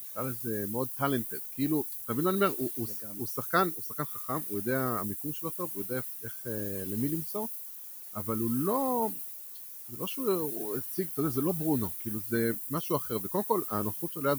נקרא לזה, מאוד טאלנטד. כאילו, אתה מבין מה אני אומר? הוא, הוא, הוא, שחקן, הוא שחקן חכם, הוא יודע, המיקום שלו טוב, הוא יודע איך, איך למי למסור. אבל הוא לא... זה לא שהוא הציג, אתה יודע, זה לא ברונו, כאילו זה משהו אחר. וקודם כל, הנוחות שלו ליד